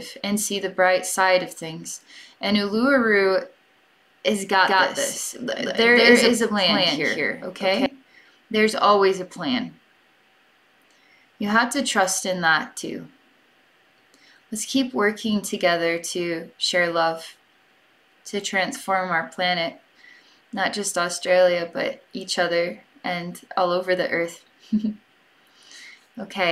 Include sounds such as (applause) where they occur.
and see the bright side of things. And Uluru has got this. There is a plan here, okay? There's always a plan. You have to trust in that too. Let's keep working together to share love, to transform our planet, not just Australia, but each other and all over the earth. (laughs) okay,